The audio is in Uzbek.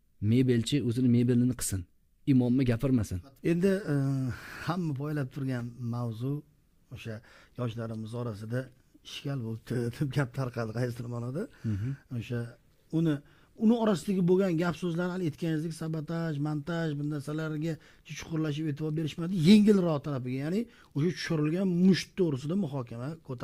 mebelchi o'zini mebelini qilsin imomni gapirmasin endi e, hamma poylab turgan mavzu o'sha yoshlarimiz orasida ishkal bo'libdi deb gap tarqaldi qaysidir ma'noda o'sha uni uni orasidagi bo'lgan gap so'zlarni hali aytganingizdek sabotaj montaj bu narsalarga chuqurlashib e'tibor berishmadi yengilroq tarafiga ya'ni o'sha tushirilgan musht to'g'risida muhokama